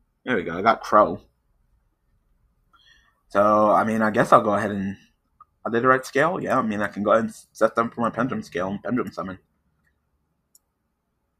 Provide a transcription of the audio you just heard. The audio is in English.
There we go. I got Crow. So I mean, I guess I'll go ahead and are they the right scale? Yeah, I mean, I can go ahead and set them for my pendulum scale and pendulum summon.